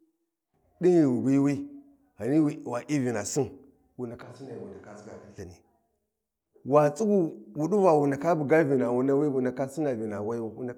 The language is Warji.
din ghi wu bi wi Ghani wassin vinasin wu ndaka sina ghi wu ndaka tsiga khin lthini wa tsigu wu diva wu ndaka buga vinawu nawi wu ndaka sina vina wayu wu ndaka